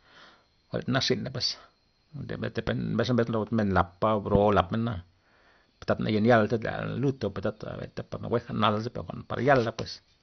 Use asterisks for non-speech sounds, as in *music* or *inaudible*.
jwa're nak rxiney pues, nde *unintelligible* depen mbesna xe mbesna loo' men lapa bro lapmena ptata men yala iz lud tobley tata benta par nawuega nalza par jwa'n yala pues